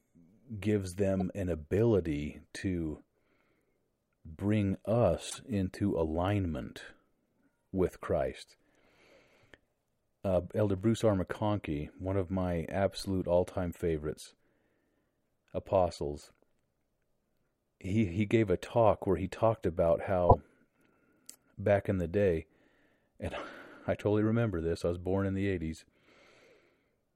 gives them an ability to bring us into alignment with Christ. Uh, Elder Bruce R. McConkie, one of my absolute all time favorites, apostles, he, he gave a talk where he talked about how back in the day, and I totally remember this, I was born in the 80s